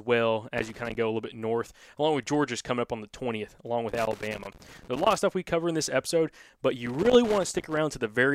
well as you kind of go a little bit north, along with Georgia's coming up on the 20th, along with Alabama. There's a lot of stuff we cover in this episode, but you really want to stick around to the very